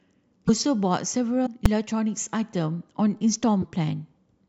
he also bought several electronics item on installment plan